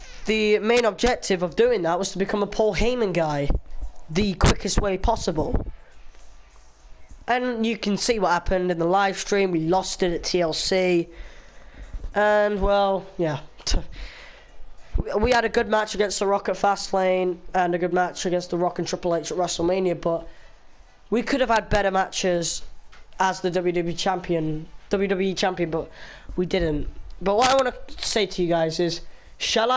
the main objective of doing that was to become a Paul Heyman guy, the quickest way possible. And you can see what happened in the live stream. We lost it at TLC. And well, yeah. we had a good match against The Rock at Fastlane and a good match against The Rock and Triple H at WrestleMania, but we could have had better matches as the WWE champion, WWE champion, but we didn't. But what I want to say to you guys is, shall I